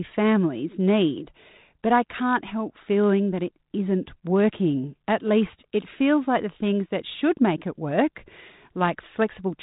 families, need but I can't help feeling that it isn't working. At least it feels like the things that should make it work, like flexible